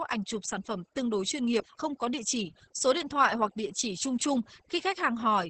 ảnh chụp sản phẩm tương đối chuyên nghiệp, không có địa chỉ, số điện thoại hoặc địa chỉ chung chung. Khi khách hàng hỏi